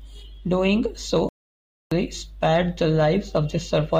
Doing so spared the lives of the